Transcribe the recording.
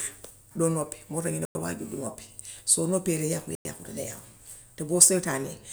doo noppi. Moo tax ñu ne waajur du noppi. Soo noppee rekk yàqu-yàqu da dee am, te boo seetaanee